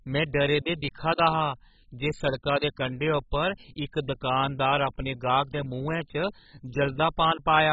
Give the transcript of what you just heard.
में डरे दे दिक्खा दा हा जे सड़का दे कंढे उप्पर इक दुकानदारै अपने गाह्कै दे मुहैं च जलदा पान पाया।